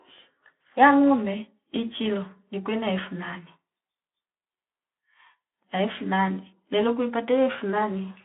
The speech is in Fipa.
ya ngombe ichilo likwena elfu nane ahh elfu nane nelekwi pata elfu nane